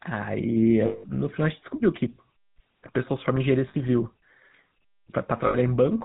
Aí, eh, no final a gente descobriu que O pessoal se forma em engenharia civil para trabalhar em banco